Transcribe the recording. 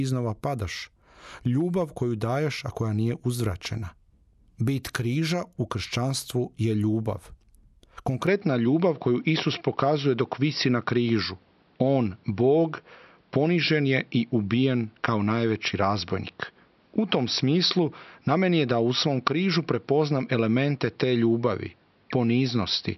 iznova padaš. Ljubav koju daješ, a koja nije uzvraćena. Bit križa u kršćanstvu je ljubav. Konkretna ljubav koju Isus pokazuje dok visi na križu. On, Bog, ponižen je i ubijen kao najveći razbojnik. U tom smislu, na meni je da u svom križu prepoznam elemente te ljubavi, poniznosti,